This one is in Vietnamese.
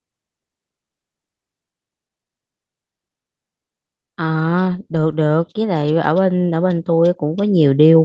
Ờ, được được với lại ở bên ở bên tôi cũng có nhiều deal ok